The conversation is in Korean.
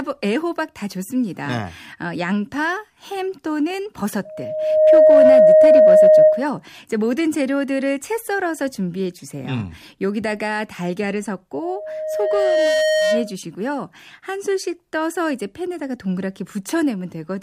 애호박 다 좋습니다. 네. 어, 양파, 햄 또는 버섯들, 표고나 느타리 버섯 좋고요. 이제 모든 재료들을 채 썰어서 준비해 주세요. 음. 여기다가 달걀을 섞고 소금으로 간해 주시고요. 한 수씩 떠서 이제 팬에다가 동그랗게 붙여내면 되거든요.